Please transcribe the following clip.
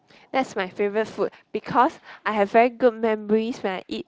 that's my favorite food because I have very good memories when I eat